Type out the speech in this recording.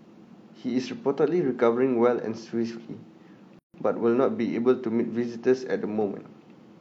he is reportedly recovering well and swiftly but will not be able to meet visitors at the moment